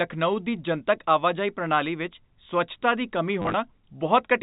ਲਖਨਊ ਦੀ ਜਨਤਕ ਆਵਾਜਾਈ ਪ੍ਰਣਾਲੀ ਵਿੱਚ ਸਵੱਛਤਾ ਦੀ ਕਮੀ ਹੋਣਾ ਬਹੁਤ